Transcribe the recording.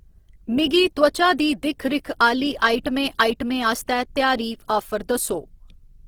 मिगी त्वचा दी दिक्ख रिक्ख आह्‌ली आइटमें आइटमें आस्तै त्यहारी आफर दस्सो